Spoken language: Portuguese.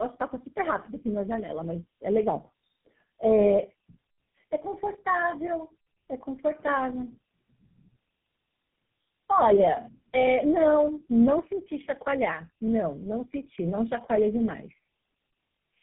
passam super rápido assim na janela, mas é legal. É, é confortável, é confortável. Olha, é, não, não senti chacoalhar. Não, não senti, não chacoalha demais.